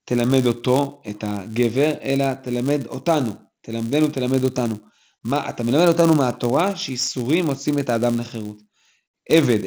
תלמד אותו, את הגבר, אלא תלמד אותנו. תלמדנו, תלמד אותנו. מה, אתה מלמד אותנו מהתורה שאיסורים מוצאים את האדם לחירות. עבד,